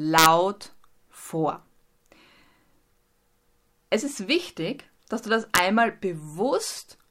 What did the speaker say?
laut vor. Es ist wichtig, dass du das einmal bewusst